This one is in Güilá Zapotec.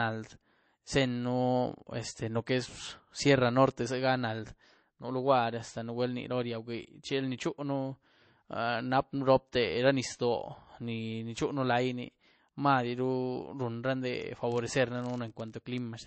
náhl, zenyën este lo que es sierra norte ziega nálh, nú luguary hasta nugwel rníraba ryiab giíei, che al ni chunú nap'ën ropte nizdoóh ni-ni chunú laini madiru run ra ndé ofrecer danën en cuando tïé clima